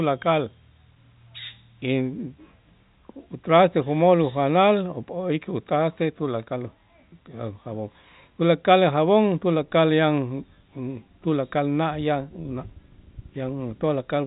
tulakal in utraste ujo'mol ujanal up'o'ik utraste tulakal a' jabón, tulakal a' jabón tulakal yan tulakal na' ya una' yan tulakal